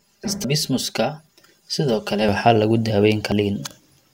strabismuska sidoo kale waxaa lagu daweyn karaa qaliin.